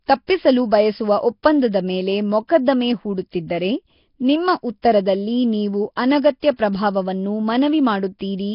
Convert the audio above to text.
ತಪ್ಪಿಸಲು ಬಯಸುವ ಒಪ್ಪಂದದ ಮೇಲೆ ಮೊಕದ್ದಮೆ ಹೂಡುತ್ತಿದ್ದರೆ, ನಿಮ್ಮ ಉತ್ತರದಲ್ಲಿ ನೀವು ಅನಗತ್ಯ ಪ್ರಭಾವವನ್ನು ಮನವಿ ಮಾಡುತ್ತೀರಿ,